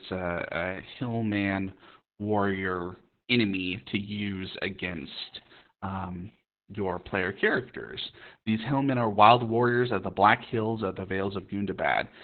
it's a, a Hillman Warrior enemy to use against um, your player characters. These hillmen are wild warriors of the Black Hills of the Vales of Gundabad.